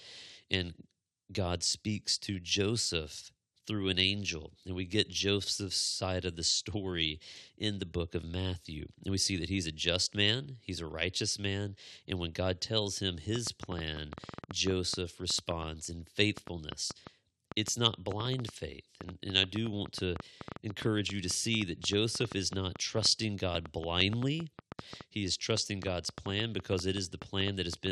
And God speaks to Joseph through an angel. And we get Joseph's side of the story in the book of Matthew. And we see that he's a just man, he's a righteous man. And when God tells him his plan, Joseph responds in faithfulness. It's not blind faith. And, and I do want to encourage you to see that Joseph is not trusting God blindly. He is trusting God's plan because it is the plan that has